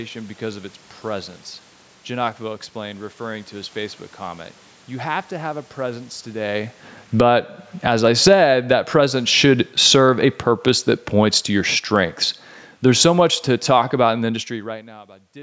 because of its presence. Giagnocavo explained, referring to his Facebook comment. You have to have a presence today, but as I said, that presence should serve a purpose that points to your strengths. There's so much to talk about in the industry right now about